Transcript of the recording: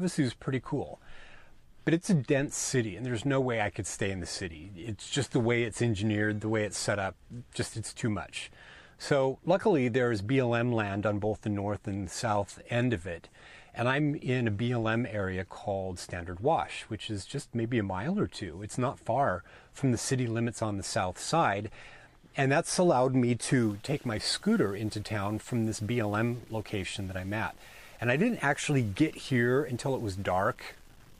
Havasu is pretty cool. But it's a dense city, and there's no way I could stay in the city. It's just the way it's engineered, the way it's set up, just it's too much. So, luckily, there's BLM land on both the north and south end of it. And I'm in a BLM area called Standard Wash, which is just maybe a mile or two. It's not far from the city limits on the south side and that's allowed me to take my scooter into town from this BLM location that I'm at. And I didn't actually get here until it was dark